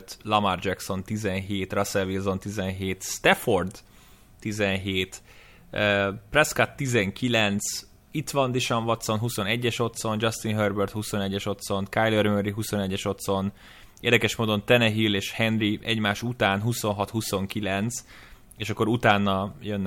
Lamar Jackson 17, Russell Wilson 17, Stafford 17, eh, Prescott 19, itt van Dishon Watson 21-es otthon, Justin Herbert 21-es otthon, Kyler Murray 21-es otthon, érdekes módon Tenehill és Henry egymás után 26-29, és akkor utána jönnek